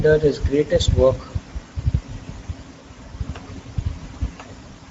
his greatest work.